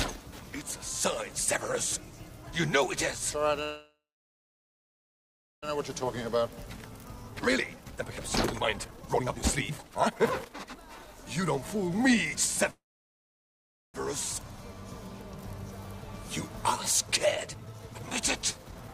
It's a sign, Severus. You know it is. I don't know what you're talking about. Really? Then perhaps you wouldn't mind rolling up your sleeve, huh? you don't fool me, Severus. You are scared. Admit it.